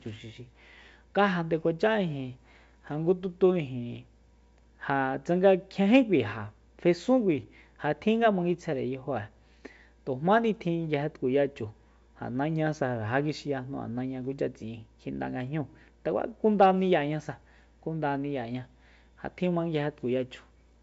chu xixi ka ja nde kuacha ijin ja ngu tutu ijin ja tsanga kjiénjíkui ja fesún kui ja tjin ngs manguitsjeire yajo'e tu jmáni tjin nguije tkuya chu ja nañasa ja ja kixiyajnu'an kucha tsi'in kjinda nga jñúu ndekua kunda ni'yañasa kunda ni'yaña ja tjima nguije tkuya chu